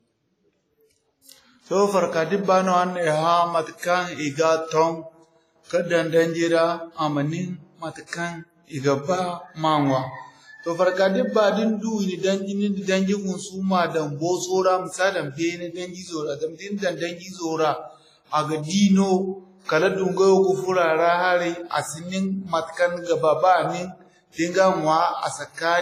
Toh farka dibba no aran na ay hã matekaŋ i ga toŋ ka dan danji ra, a ma nin matekaŋ i ga ba ma ŋwaa. Farka dibba din du i na danji ni na daŋji funsu ma daŋ booso ra ma sa daŋ beene daŋji izo ra a ga di no kala dungayo ga furo a ra haray, a si nin matekaŋ ni ga ba ba a nin da ni ga ɲwaa a si kaani,